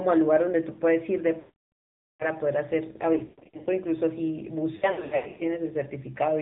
al lugar donde tú puedes ir de para poder hacer avistamiento, incluso así buceando, ya que tienes el certificado